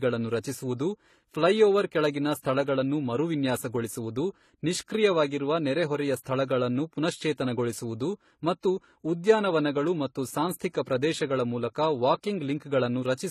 ಬೀದಿಗಳನ್ನು ರಚಿಸುವುದು, ಫ್ಲೈಓವರ್ ಕೆಳಗಿನ ಸ್ಥಳಗಳನ್ನು ಮರು ವಿನ್ಯಾಸಗೊಳಿಸುವುದು, ನಿಷ್ಕ್ರಿಯವಾಗಿರುವ ನೆರೆಹೊರೆಯ ಸ್ಥಳಗಳನ್ನು ಪುನಶ್ಚೇತನಗೊಳಿಸುವುದು ಮತ್ತು ಉದ್ಯಾನವನಗಳು ಮತ್ತು ಸಾಂಸ್ಥಿಕ ಪ್ರದೇಶಗಳ ಮೂಲಕ ವಾಕಿಂಗ್ ಲಿಂಕ್ಗಳನ್ನು